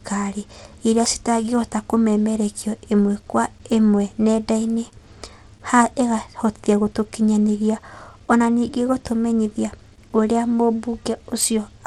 thirikari iria citangĩhota kũmemerekio ĩmwe kwa ĩmwe nenda-inĩ haha ĩkahota gũtũkinyanĩria. Ona ningĩ gũtũmenyithia ũrĩa mũbunge ũcio